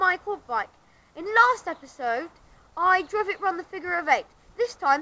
my quad bike. In last episode, I drove it around the figure of eight. This time,